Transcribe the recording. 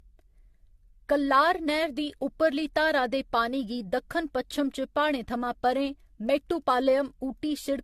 कल्लार नैह्‌र दी उप्परली धारा दे पानी गी दक्खन पच्छम च प्हाड़ें थमां परें मेट्टुपालयम ऊटी सिड़का